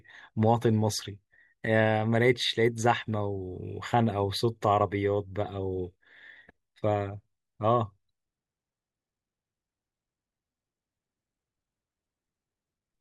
مواطن مصري آه، ما لقيتش لقيت زحمه وخنقه وصوت عربيات بقى و... ف اه